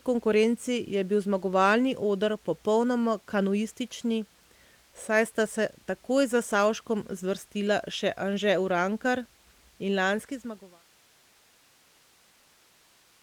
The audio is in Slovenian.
konkurenci je bil zmagovalni oder popolnoma kanuistični, saj sta se takoj za Savškom zvrstila še Anže Urankar in lanski zmagovalec Vid Debeljak.